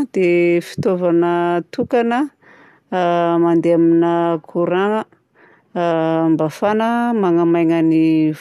dia fitaovana tokana a mandeha amina courant a mba ahafahana magnamaina ny